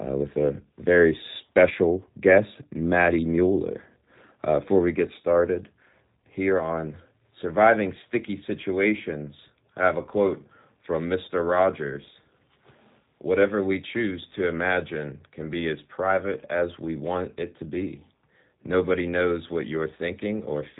uh, with a very special guest, Maddie Mueller. Uh, before we get started, here on Surviving Sticky Situations, I have a quote from Mr. Rogers Whatever we choose to imagine can be as private as we want it to be. Nobody knows what you're thinking or